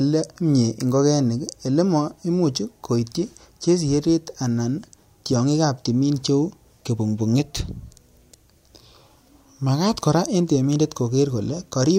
ele myee ngokenik, ole maimuch koityi chesireret anan tiong'ik ab timin cheu kipungpung'it. Magat kora en temindet koger kole korib